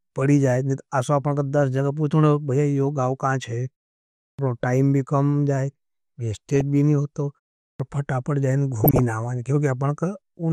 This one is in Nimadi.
नाम बताओंगा, मारी जनन तारीत बताओंगा, हम का